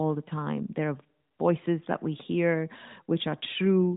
the time. There are voices that we hear, which are true,